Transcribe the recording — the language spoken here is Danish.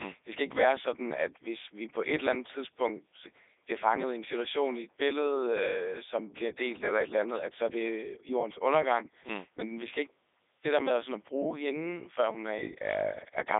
Mm-mm. Det skal ikke være sådan, at hvis vi på et eller andet tidspunkt bliver fanget i en situation i et billede, øh, som bliver delt eller et eller andet, at så er det jordens undergang. Mm. Men vi skal ikke det der med at, sådan at bruge hende, før hun er, er, er gammel